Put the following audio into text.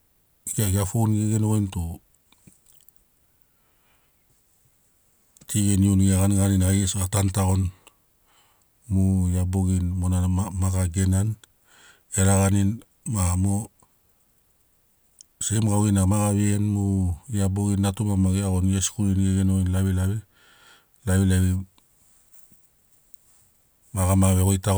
ge kirarini gea founi ge genogoini tu ti ge niuni ge ganiganini gai gesi ga tanutagoni mu ia bogini monana ma ma ga genani. E laganini ma mo seim gauveina ma ga veiani mu ia bogini natuma ma geagoni ge sikurini ge genogoini lavilavi lavilavi ma gama vegoitagoni